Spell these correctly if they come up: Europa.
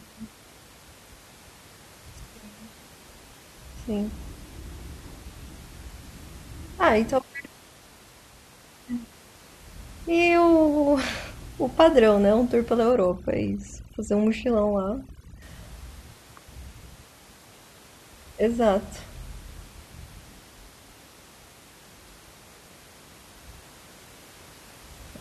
Sim. Ah, então. E o, o padrão, né? Um tour pela Europa, é isso. Fazer um mochilão lá. Exato.